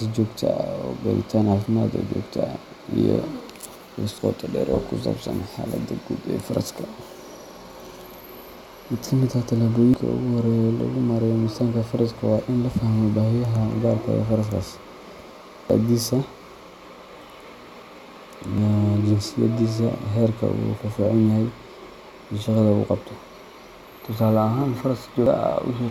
joogto ah, baaritaan caafimaad oo joogto ah, iyo la qoto dheer oo ku saabsan xaaladda guud ee faraska. Mid ka mid ah talaabooyinka ugu horreeya ee lagu maareeyo miisanka faraska waa in la fahmo baahiyaha gaarka ah ee faraskaas: da'diisa, jinsiyadiisa, heerka uu firfircoon yahay, iyo shaqada uu qabto. Tusaale ahaan, faras si joogto ah u